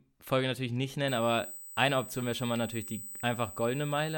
Folge natürlich nicht nennen, aber eine Option wäre schon mal natürlich die einfach goldene Meile.